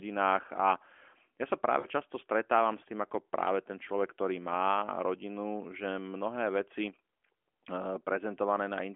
rodinách a ja sa práve často stretávam s tým, ako práve ten človek, ktorý má rodinu, že mnohé veci E, prezentované na